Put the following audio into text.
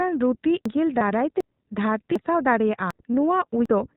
ᱠᱟᱱ ᱨᱩᱛᱤ ᱮᱸᱜᱮᱞ ᱫᱟᱨᱟᱭᱛᱮ ᱫᱷᱟᱹᱨᱛᱤ ᱫᱷᱟᱥᱟᱣ ᱫᱟᱲᱮᱭᱟᱜᱼᱟ ᱱᱚᱣᱟ ᱩᱭᱦᱟᱹᱨ ᱫᱚ